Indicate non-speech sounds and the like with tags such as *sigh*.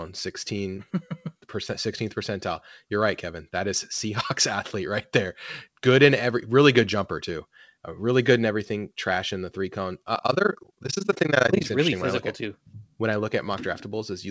16 *laughs* percent, 16th percentile. You're right, Kevin. That is Seahawks *laughs* athlete right there. Good in every, really good jumper too. Uh, really good in everything. Trash in the three cone. Uh, other, this is the thing that I think is really physical when I too. when I look at mock draftables, is you